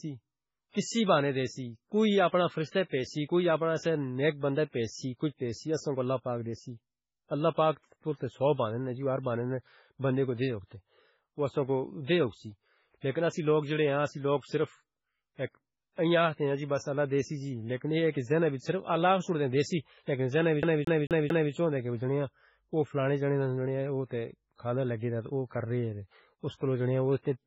سی کسی بحانے دے سی کوئی اپنا فرشتہ پیش سی کوئی اپنا نیک بندہ پیش سی کچھ پیش سی اللہ پاک دے سی اللہ پاک نے سو بحانے دے جی ہر بحانے دے بندے کو دے ہوتا۔ ہم لوگ صرف اللہ دے سی لیکن یہ ایک ذہن ہے بس اللہ دے سی لیکن یہ ایک ذہن ہے کہ فلانے جنہیں وہ کھانا لگے دا وہ کر رہے ہیں اس کے لوگ